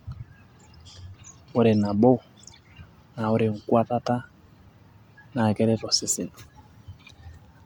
ore nabo naa ore enkuatata naa keret osesen. naa